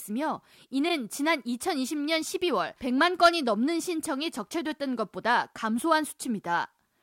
있으며 이는 지난 2020년 12월 100만 건이 넘는 신청이 적체됐던 것보다 감소한 수치입니다.